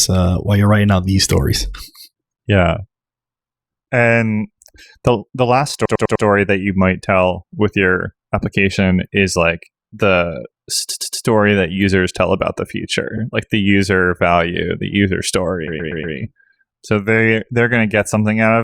Uh, while you're writing out these stories. Yeah. And the the last story that you might tell with your application is like the story that users tell about the future, like the user value, the user story. So they they're going to get something out of